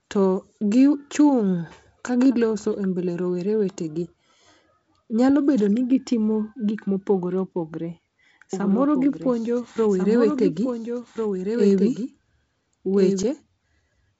to gichung' ka giloso e mbele rowere wetegi. Nyalo bedo ni gitimo gik mopogore opogre samoro gipuonjo rowere wetegi ewi weche